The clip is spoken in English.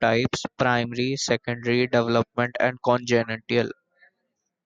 types: primary, secondary, developmental, and congenital.